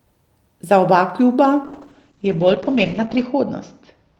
Za oba kluba je bolj pomembna prihodnost.